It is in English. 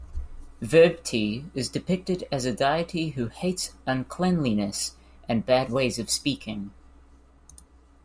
Verbti is depicted as a deity who hates uncleanliness and bad ways of speaking.